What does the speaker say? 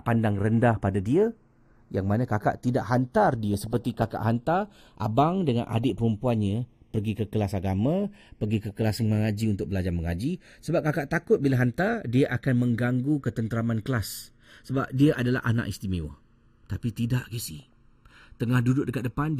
pandang rendah pada dia yang mana kakak tidak hantar dia seperti kakak hantar abang dengan adik perempuannya pergi ke kelas agama, pergi ke kelas mengaji untuk belajar mengaji sebab kakak takut bila hantar dia akan mengganggu ketenteraman kelas sebab dia adalah anak istimewa. Tapi tidak ke si? Tengah duduk dekat depan